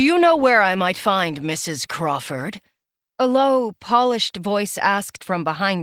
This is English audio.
you know where I might find Mrs. Crawford? A low, polished voice asked from behind